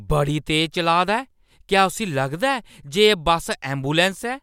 बड़ी तेज चलाऽ दा ऐ। क्या उस्सी लगदा ऐ जे एह् बस्स ऐंबुलैंस ऐ?